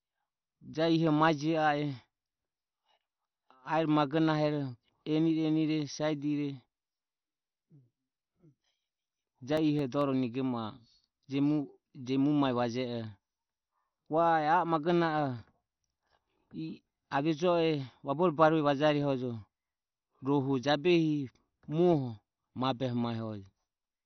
jahi ihoho mae je a e ae magonahe ro eni eni re saidere jahi ihoho dore nigemo a e je mue mae va jeoho ae ua e ave vejoe vabore barue vajare rohu jabehi muoho mabehe mae ho jo